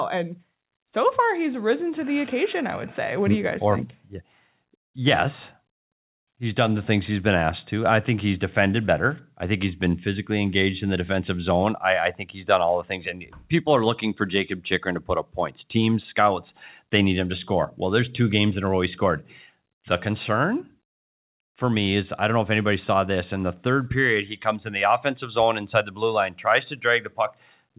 and so far he's risen to the occasion, I would say. What do you guys or, think? Yeah. Yes. He's done the things he's been asked to. I think he's defended better. I think he's been physically engaged in the defensive zone. I, I think he's done all the things. And people are looking for Jakob Chychrun to put up points. Teams, scouts, they need him to score. Well, there's two games in a row he scored. The concern for me is I don't know if anybody saw this. In the third period, he comes in the offensive zone inside the blue line, tries to drag the puck a